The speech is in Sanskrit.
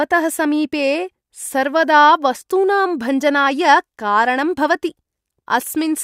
भवतः समीपे सर्वदा वस्तूनां भञ्जनाय कारणं भवति। अस्मिन्